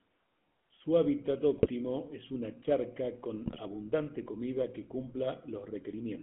Su hábitat óptimo es una charca con abundante comida que cumpla los requerimientos